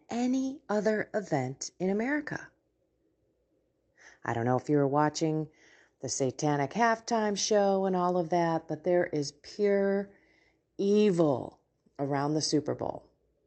any other event in America. I don't know if you were watching the satanic halftime show and all of that, but there is pure evil around the Super Bowl.